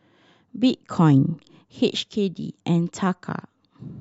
Bitcoin H K D and Taka